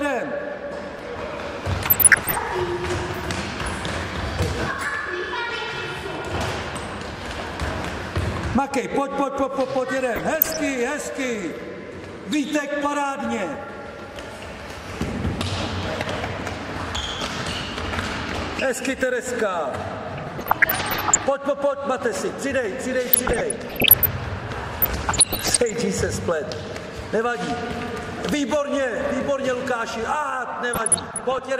jedem. Makej, pojď, pojď, pojď, pojď, pojď, jedem. Hezky, hezky. Vítek parádně. Hezky, Tereska. Pojď, pojď, pojď, si. přidej, přidej, přidej. Sejdí se splet. Nevadí. Výborně, výborně, Lukáši. A ah, nevadí. Pojď, jedem.